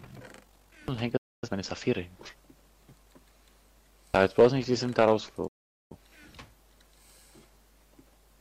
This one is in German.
Und Henker meine Saphire. Ja, jetzt brauchst du nicht, die sind da rausgeflogen.